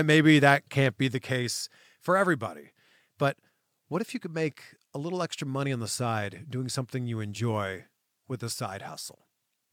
maybe that can't be the case for everybody. But what if you could make a little extra money on the side doing something you enjoy with a side hustle?